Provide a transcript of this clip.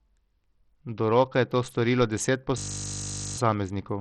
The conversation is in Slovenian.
Do roka je to storilo deset posameznikov.